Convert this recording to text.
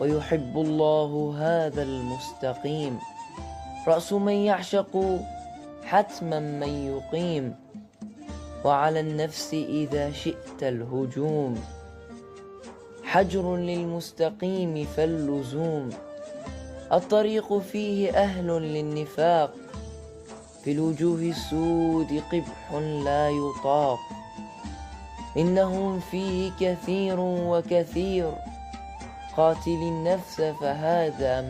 ويحب الله هذا المستقيم رأس من يعشق حتما من يقيم وعلى النفس إذا شئت الهجوم حجر للمستقيم فاللزوم الطريق فيه أهل للنفاق في الوجوه السود قبح لا يطاق إنهم فيه كثير وكثير قاتل النفس فهذا